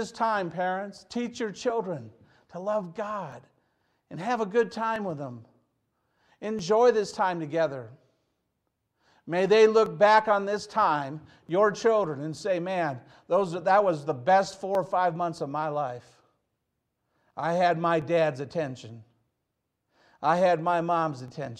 this time, parents, teach your children to love God and have a good time with them. Enjoy this time together. May they look back on this time, your children, and say, man, those, that was the best four or five months of my life. I had my dad's attention. I had my mom's attention.